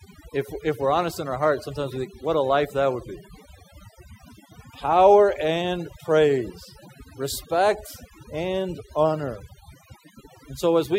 if, if we're honest in our heart, sometimes we think, what a life that would be. Power and praise, respect and honor. And so, as we